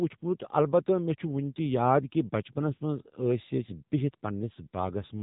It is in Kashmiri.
وٕچھمُت البتہ مےٚ چھُ وٕنہِ تہِ یاد کہِ بَچپَنَس منٛز أسۍ ٲسۍ بِہِتَھ پنٛنِس باغَس